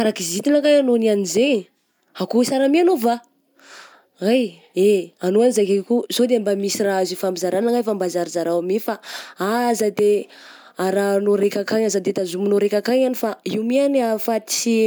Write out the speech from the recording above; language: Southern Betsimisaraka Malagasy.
Karaha kizitigna anga anao niany zay eh, ao koa sara my anao va? Hay, eh anao zakay koa so de mba misy raha azo hifampizaragna lahy fa mba zarazarao my fa aza de arahanao raika akany, aza de tazominao raika akany any fa, io my any raha hahafaty sy